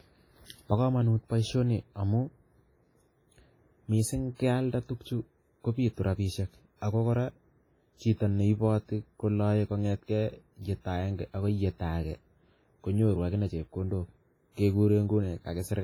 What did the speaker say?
Bo kamonut boisioni amu missing kealde tukchu kobitu rabishek ako kora chito ne iboti kolaei kongetgei yeto agenge ako yeto age konyu akine chepkondok kekure nguni kakisir